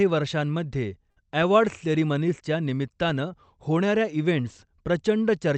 वर्षांमध्ये ऍवॉर्डस् सेरीमनीजच्या निमित्तानं होणाऱ्या इव्हेंटस् प्रचंड